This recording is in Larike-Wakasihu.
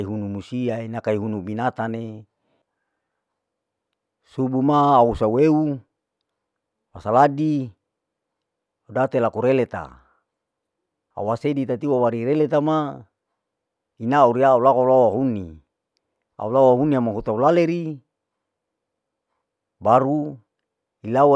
ihunu musiae, inaka ihunu binatane, subu ma au saweu, wasaladi, date lakorele ta awa sedi tatiu awari releta ma ilao huni mo hutou lale ri, baru ilawa